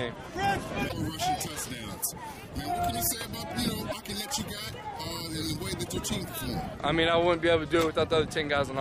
game. Man, four rushing touchdowns. Man, what can you say about, you know, blocking that you got uh, and the way that your team performed? I mean, I wouldn't be able to do it without the other 10 guys on